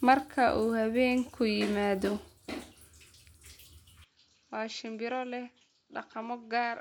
marka uu habeenku yimaado. Waa shimbiro leh dhaqamo gaar